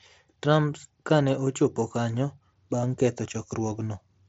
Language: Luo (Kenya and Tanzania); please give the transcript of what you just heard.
Trump kane ochopo kanyo bang' ketho chokruogno